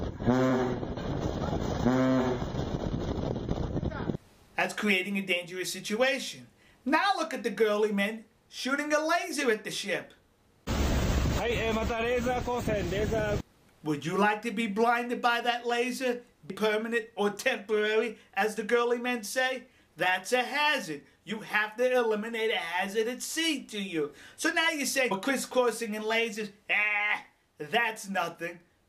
That's creating a dangerous situation. Now look at the girly men shooting a laser at the ship. Would you like to be blinded by that laser, it permanent or temporary, as the girly men say? That's a hazard. You have to eliminate a hazard at sea to you. So now you say, well, crisscrossing and lasers, ah, that's nothing.